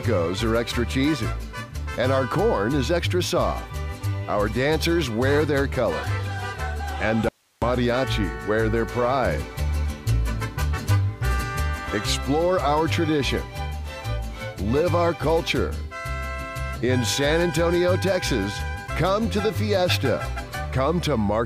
tacos are extra cheesy and our corn is extra soft. Our dancers wear their color, and mariachi wear their pride. Explore our tradition, live our culture. In San Antonio, Texas, come to the fiesta, come to Market